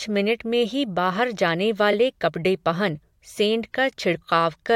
minute में ही बाहर जाने वाले कपडे पहन, सेंट का छिडक़ाव